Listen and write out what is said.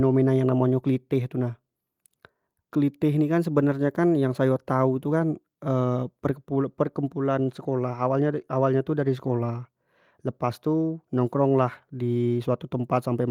fenomena yang namo nyo klitih tu nah, klitih ini tu kan sebenar nyo kan yang sayo tau tu kan, perkumpulan sekolah awal nyo-awalnyo tu dari sekolah, lepas tu nongkrong lah di suatu tempat sampai